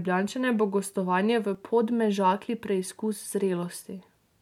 Ljubljančane bo gostovanje v Podmežakli preizkus zrelosti.